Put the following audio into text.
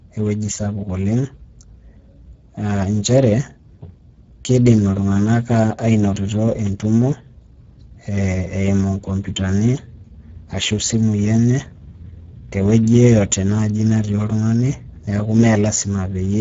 ewueji sapuk oleng uh inchere kidim iltunga'anak ainotito entumo eh eimu inkompiutani ashu isimui enye tewueji yeyote naaji natii oltung'ani niaku mee lasima peyie